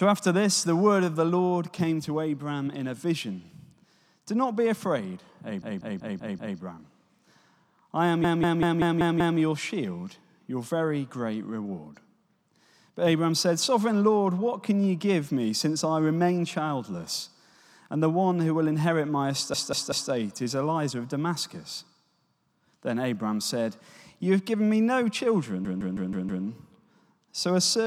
So after this, the word of the Lord came to Abram in a vision Do not be afraid, Abram. I am your shield, your very great reward. But Abram said, Sovereign Lord, what can you give me since I remain childless? And the one who will inherit my estate is Eliezer of Damascus. Then Abram said, You have given me no children, so a servant